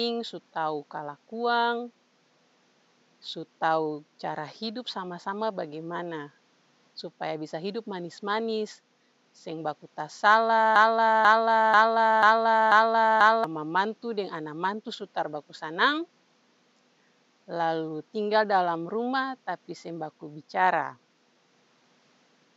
su tau kalakuang, su tau cara hidup sama-sama bagimana. Supaya bisa hidup manis-manis, seng baku tasala, mama mantu deng ana mantu su tar baku sanang, lalu tinggal dalam ruma tapi seng baku bicara.